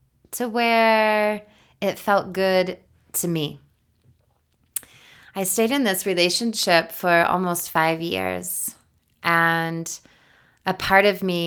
to where it felt good to me. I stayed in this relationship for almost five years, and a part of